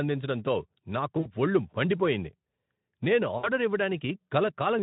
అందించడంతో నాకు వొళ్ళు మండిపోయింది! నేను ఆర్డర్ ఇవ్వడానికి కలకాలం